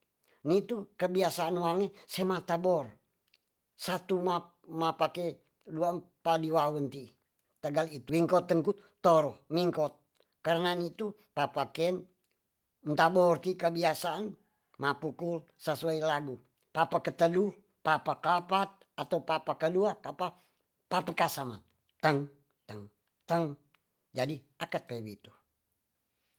ni'tu kabiasaan langi semata bor satu ma mapake duampaliwawu ti'i tagal itu wikongtekun toro ningkot karna ni'tu tapaken taborti kabiasaan mapukul sasuai lagu papakatadu pa'pa ka'pat ato papat kalua apa papekasena tang-tang- jadi akape wi'tu